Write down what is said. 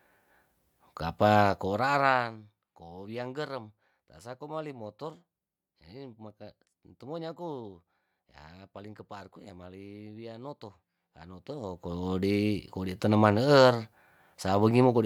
kapa ko raran ko yang gerem tasakomoali motor hee maka tomo nyaku ya paling ke parkuy ya mali lia noto, noto kode kode tanaman neer sawagi mode'